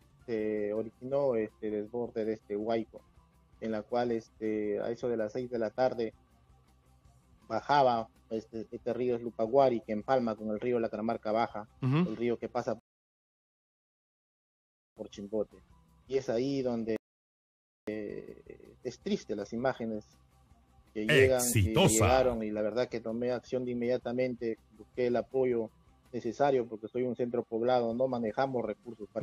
se originó el este desborde de este huaico, en la cual este, a eso de las 6 de la tarde bajaba pues, este, este, río es Lupaguari, que empalma con el río La Caramarca Baja, el río que pasa por Chimbote. Y es ahí donde eh, es triste las imágenes que llegan, y llegaron, y la verdad que tomé acción de inmediatamente, busqué el apoyo necesario porque soy un centro poblado, no manejamos recursos para